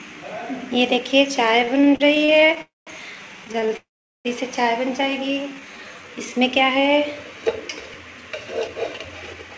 ये देखिए चाय बन रही है जल्दी से चाय बन जाएगी इसमें क्या है